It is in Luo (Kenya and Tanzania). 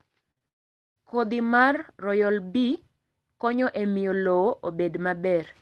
Kodhi mar Royal bee konyo e miyo lowo obed maber.